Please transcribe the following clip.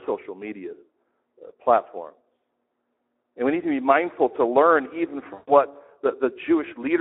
social media uh, platforms. And we need to be mindful to learn even from what the, the Jewish